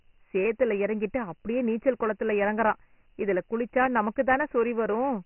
சேத்துல இறங்கிட்டு அப்படியே நீச்சல் குளத்தில இறங்குறான் இதுல குளிச்சா நமக்கு தானே சொறி வரும்.